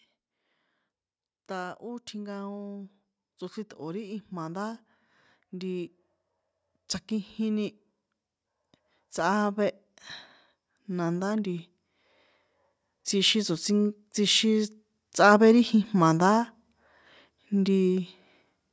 ta̱ ó tjinkaon tsochriṭꞌo̱ ri ijma̱ ndá ntii, tsakjijini tsꞌave, nandá ntii, tsjixin tso̱tsink tsjixin tsꞌave ri jijma̱ ndá tii,